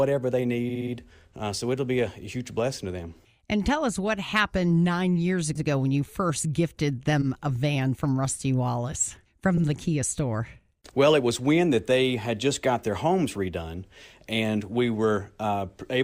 whatever they need. Uh, so it'll be a, a huge blessing to them. And tell us what happened nine years ago when you first gifted them a van from Rusty Wallace from the Kia store. Well, it was when that they had just got their homes redone, and we were uh, able